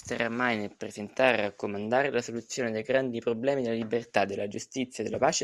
insisterà mai abbastanza nel presentare e raccomandare la soluzione dei grandi problemi della libertà, della giustizia, della pace,